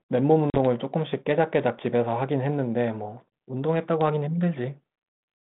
맨몸 운동을 조금씩 깨작깨작 집에서 하긴 했는데, 뭐, 운동했다고 하긴 힘들지.